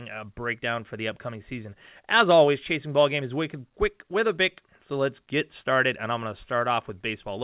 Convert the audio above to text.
uh, breakdown for the upcoming season. As always, Chasing Ball Game is wicked quick with a pick. So let's get started, and I'm going to start off with baseball.